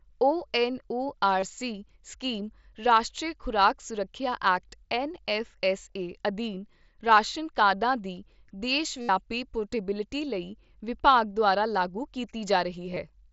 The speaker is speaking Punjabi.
ਓ N O R C scheme ਰਾਸ਼ਟਰੀ ਖ਼ੁਰਾਕ ਸੁਰੱਖਿਆ act N F S A ਅਧੀਨ ਰਾਸ਼ਨ ਕਾਰਡਾਂ ਦੀ ਦੇਸ਼ ਵਿਆਪੀ ਪੋਰਟੇਬਿਲਟੀ ਲਈ ਵਿਭਾਗ ਦੁਆਰਾ ਲਾਗੂ ਕੀਤੀ ਜਾ ਰਹੀ ਹੈ।